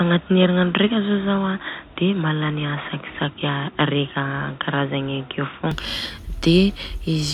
Agnatina erignandro reka zô Zao an de malany an tsakitsaky reka karazagny akeo fogna, de izy